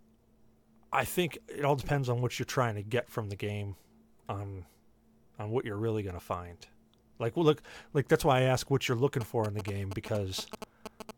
I think it all depends on what you're trying to get from the game, on on what you're really going to find. Like well, look, like that's why I ask what you're looking for in the game because